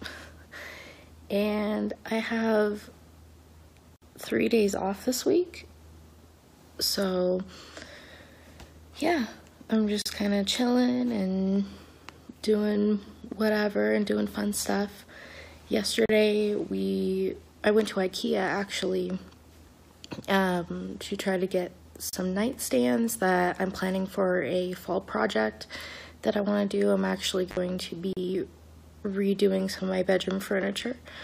And I have three days off this week. So, yeah, I'm just kind of chilling and doing whatever and doing fun stuff. Yesterday, we I went to Ikea actually um, to try to get some nightstands that I'm planning for a fall project that I want to do. I'm actually going to be redoing some of my bedroom furniture.